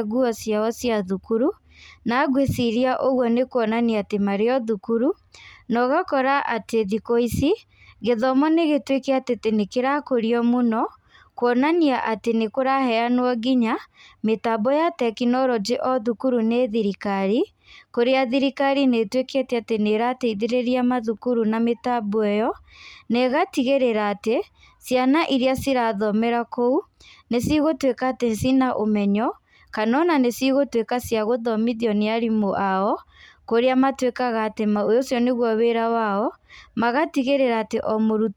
nguo ciao cia thukuru. Na ngwĩciria ũguo nĩ kuonania atĩ marĩ o thukuru. Na ũgakora atĩ thikũ ici, gĩthomo nĩ gĩtũĩkĩte atĩ nĩ kĩrakũrio mũno, kuonania atĩ nĩ kũraheanwo nginya, mĩtambo ya tekinoronjĩ o thukuru nĩ thirikari. Kũrĩa thirikari nĩ ĩtuĩkĩte atĩ nĩ ĩrateithĩrĩria mathukuru na mĩtambo ĩyo. Na ĩgatigĩrĩra atĩ, ciana irĩa cirathomera kũu, nĩ cigũtuĩka atĩ cina ũmenyo, kana ona cigũtuĩka cia gũthomithio nĩ aarimũ ao, kũrĩa matuĩkaga atĩ ũcio nĩguo wĩra wao. Magatigĩrĩra atĩ o mũrutwo